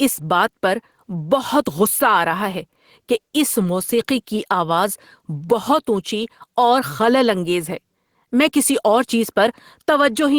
اس بات پر بہت غصہ آ رہا ہے کہ اس موسیقی کی آواز بہت اونچی اور خلل انگیز ہے۔ میں کسی اور چیز پر توجہ ہی